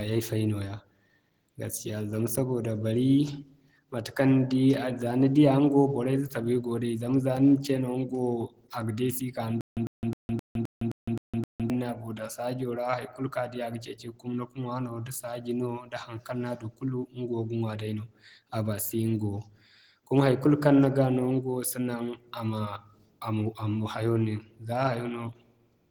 fay nooya gaskiya. Zama sabida barii matekaŋ ni di, a za ni diya ɲga wo bora'ize tabay goo day zama za ni na ce ɲga wo a ga deesi ka ni yaadin no a go da saajo ra haikulu kaŋ a di a ga ceeci ka kumna ka ɲwa no da saaji no da haŋkaŋ no a du kulu, ɲgawo ga ɲwa day no a baasi ɲgawo. Kuma haikulu kaŋ ni ga no ɲgawo si nan, a ma hayo nin za a hayo no